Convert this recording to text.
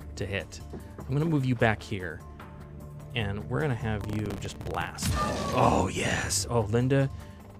to hit. I'm going to move you back here and we're gonna have you just blast. Oh yes. Oh Linda,